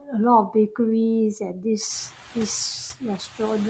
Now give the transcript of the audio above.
a lot of bakeries and these these restaurant